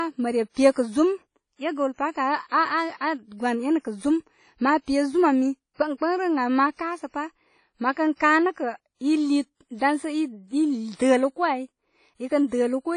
mə re pe kə' zum e' gawlə pa kə aa wan ēnə kə zum. Mā pezum ami kpəy kpəŋrəm ən ami ma kasə pə. Mə kən ka nə kə' i lii i dələ koo ai i kə dələ koo